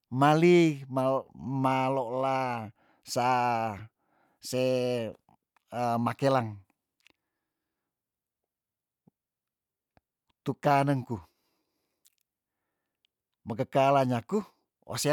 mali mawo maloola sa s makelang tu kanengku mekekala nyaku o sea